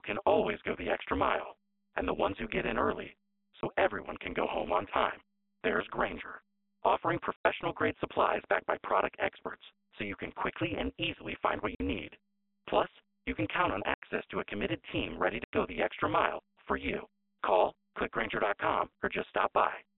can always go the extra mile, and the ones who get in early so everyone can go home on time, there's Grainger, offering professional grade supplies backed by product experts so you can quickly and easily find what you need. Plus, you can count on access to a committed team ready to go the extra mile for you. Call, clickgranger.com, or just stop by.